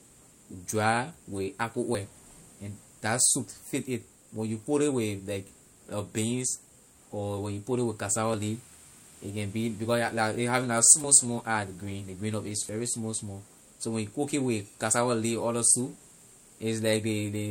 dry with argo oil that soup fit it when you put it with like beans or when you put it with cassava leaf a can be because a having la small small eye ley grain ley grain of it very small small so when you cook with cassava leaf other soup is like ley ley